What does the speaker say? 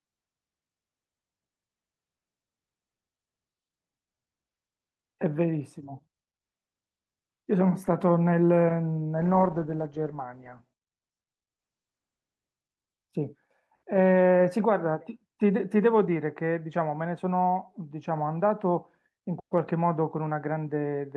È verissimo. Io sono stato nel, nel nord della Germania. Sì, Eh, sì, guarda, ti, ti de- ti devo dire che diciamo, me ne sono diciamo, andato in qualche modo con una grande